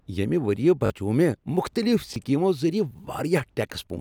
ییٚمہ ؤرۍ یہٕ بچوو مےٚ مختلف سکیمو ذریعہٕ واریاہ ٹیکس